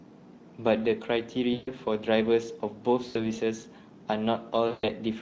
but the criteria for drivers of both services are not all that different